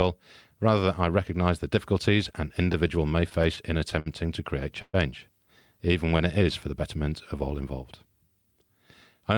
all, rather that I recognise the difficulties an individual may face in attempting to create change, even when it is for the betterment of all involved. I